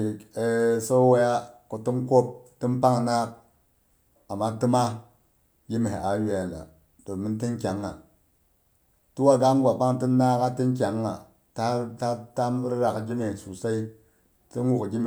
sou woiya ko tin pwok, tin pang naak amma tima gimye a yoiya nda. domin tin kyangya, tuwa ga ngwa pang tin naakgha tin kyangya ta rirak gi mye sosai. Tin guk gimye